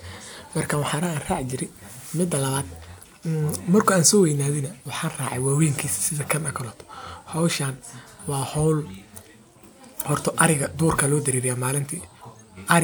marka waxaraha aan raaci jire mida lawaad marki aan soweynaade waxaan raacay waaweynka sida kan oo kaleto howshan waa howl horta ariga durka loodareriya malinti ari